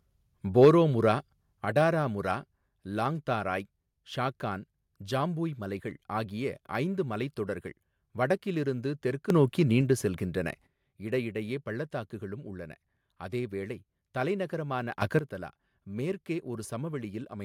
போரோமுரா, அடாராமுரா, லாங்தாராய், ஷாகான், ஜாம்புய் மலைகள் ஆகிய ஐந்து மலைத்தொடர்கள் வடக்கிலிருந்து தெற்கு நோக்கி நீண்டுசெல்கின்றன, இடையிடையே பள்ளத்தாக்குகளும் உள்ளன, அதேவேளை தலைநகரமான அகர்தலா மேற்கே ஒரு சமவெளியில்